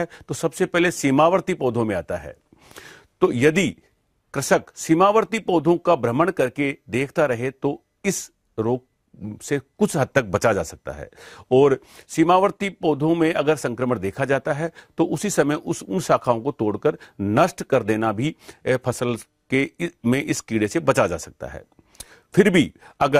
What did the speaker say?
है तो सबसे पहले सीमावर्ती पौधों में आता है तो यदि कृषक सीमावर्ती पौधों का भ्रमण करके देखता रहे तो इस रोग से कुछ हद तक बचा जा सकता है और सीमावर्ती पौधों में अगर संक्रमण देखा जाता है तो उसी समय उस उन शाखाओं को तोड़कर नष्ट कर देना भी फसल के में इस कीड़े से बचा जा सकता है फिर भी अगर